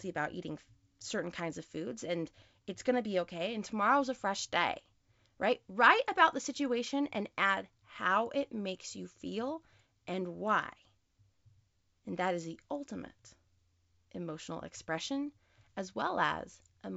about eating certain kinds of foods and it's going to be okay. And tomorrow's a fresh day, right? Write about the situation and add how it makes you feel and why. And that is the ultimate emotional expression as well as